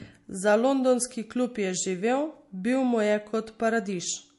Za londonski klub je živel, bil mu je kot paradiž.